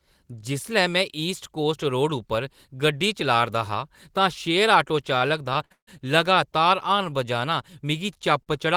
जिसलै में east coast road उप्पर गड्डी चलाऽ 'रदा हा तां शेयर आटो चालक दा लगातार हार्न बजाना मिगी चप